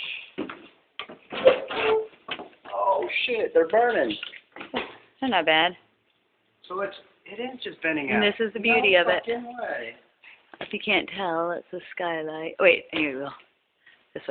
Oh shit, they're burning. They're not bad. So it's it is just bending out. And this is the beauty no of it. Way. If you can't tell, it's a skylight. Wait, here you go. This